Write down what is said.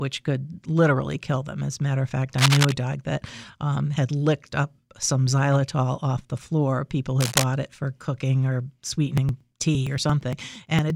which could literally kill them. As a matter of fact, I knew a dog that um, had licked up some xylitol off the floor. People had bought it for cooking or sweetening tea or something. And it